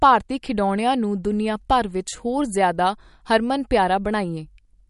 ਭਾਰਤੀ ਖਿਡੌਣਿਆਂ ਨੂੰ ਦੁਨੀਆ ਭਰ ਵਿੱਚ ਹੋਰ ਜ਼ਿਆਦਾ ਹਰਮਨਪਿਆਰਾ ਬਣਾਈਏ।